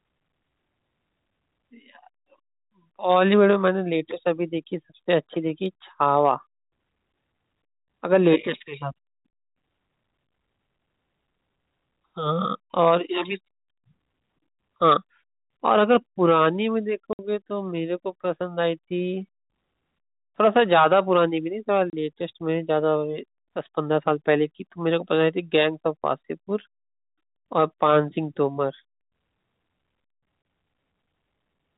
बॉलीवुड में मैंने लेटेस्ट अभी देखी सबसे अच्छी देखी छावा अगर लेटेस्ट के साथ हाँ और ये भी हाँ और अगर पुरानी में देखोगे तो मेरे को पसंद आई थी थोड़ा सा ज्यादा पुरानी भी नहीं थोड़ा लेटेस्ट में ज्यादा दस पंद्रह साल पहले की तो मेरे को पता थी गैंग्स ऑफ वासेपुर और पान सिंह तोमर